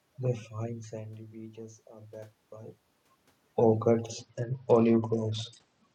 The fine sandy beaches are backed by orchards and olive groves.